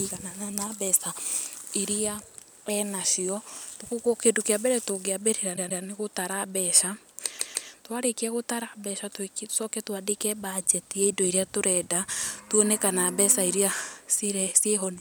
ĩkĩiganana na mbeca iria e nacio,. Koguo kĩndũ kĩa mbere tũngĩambĩrĩra nĩ gũtara mbeca, twarĩkia gũtara mbeca twĩke, tũcoke twandĩke budgeti ya indo iria tũrenda tuone kana mbeca iria cirĩ, ciĩho